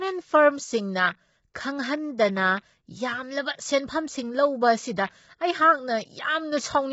ꯐꯔ꯭ꯝꯁꯤꯡꯅ ꯈꯪꯍꯟꯗꯅ ꯌꯥꯝꯂꯕ ꯁꯦꯟꯐꯝꯁꯤꯡ ꯂꯧꯕ ꯑꯁꯤꯗ ꯑꯩꯍꯥꯛꯅ ꯌꯥꯝꯅ ꯁꯥꯎꯅꯤꯡꯢ